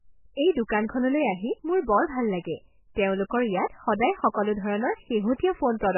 এই দোকানখনলৈ আহি মোৰ বৰ ভাল লাগে। তেওঁলোকৰ ইয়াত সদায় সকলো ধৰণৰ শেহতীয়া ফোন